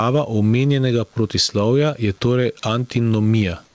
Narava omenjenega protislovja je torej antinomija.